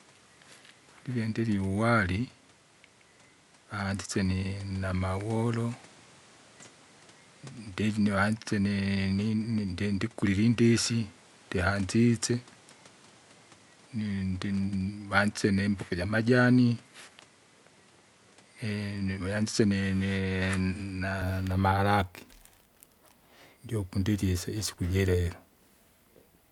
Ndile ndiri uwari, vanzise ni namawolo, n- ndinyu wansise ni- nin- nindindikule ilindisi, ndihanzitse, nindii wanziise nimboka ijamajani. Ni- niweanzise nini na- namalaki, ndyuku ndilisye isiku jereha.